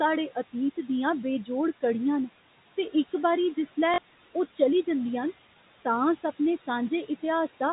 साढ़े अतीत दियां बेजोड़ कड़ियां न, ते इक बारी जिसलै ओह् चली जंदियां न, तां अस अपने सांझे इतिहास दा